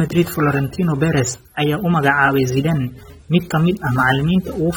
Madrid, Florentino Perez ayaa u magacaabay Zidane mid ka mid ah macalimiinta ugu